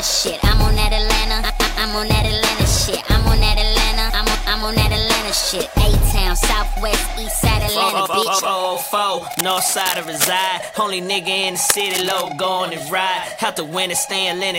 shit. I'm on that Atlanta. I- am on that Atlanta shit. I'm on that Atlanta. I'm on, I'm on that Atlanta shit. A town, southwest, east side Atlanta, bitch. Oh, oh, north side of reside. Only nigga in the city, low, going and ride. win the stay in. Lenox,